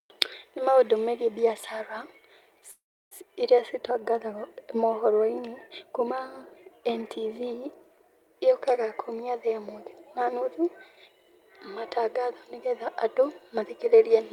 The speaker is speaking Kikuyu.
Nĩ maũndũ megiĩ mbiacara iria citangathagwo mohoro -inĩ kuma ntv.Yũkaga kumia thaa ĩmwe na nuthu, matangatho, nĩ getha andũ mathikĩrĩrie